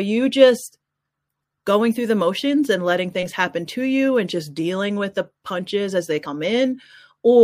you just going through the motions and letting things happen to you and just dealing with the punches as they come in?